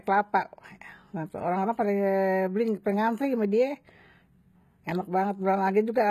kelapa orang-orang pade beli pake antri sama dia enak banget, belon lagi juga